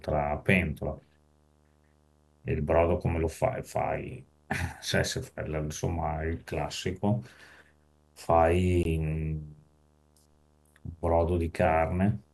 pentola. E il brodo come lo fai? Fai, se, se fai, la- insomma, il classico, fai mm, un brodo di carne